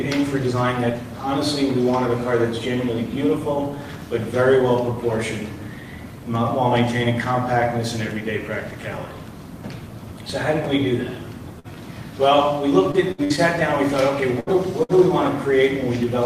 aim for design that, honestly, we wanted a car that's genuinely beautiful, but very well proportioned, while maintaining compactness and everyday practicality. So how did we do that? Well, we looked at, we sat down, we thought, okay, what do, what do we want to create when we develop